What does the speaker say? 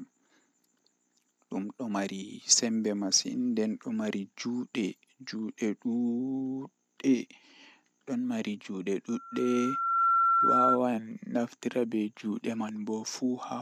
dow mi wolwina dabbaji ngam dabbaji kam komoi andi dabbaji wala wolwa nden dabbaji feere awolwanabe ma haa noi wada amma amma yareeji duniya do ha ajippi pat ko goddo weefu adon nana nden awawan alornitina mo midon yia